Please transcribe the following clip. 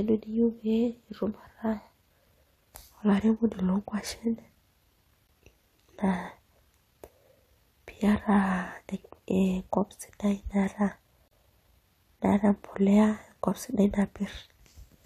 niyieu pee itum ataa olairemoni loonkuashen naa pee iata enkop sidai naata embolea enkop sidai napirr.